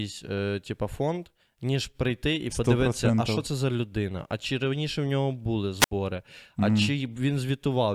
якийсь, е, типа, фонд ніж прийти і подивитися, а що це за людина, а чи раніше в нього були збори, а mm-hmm. чи він звітувався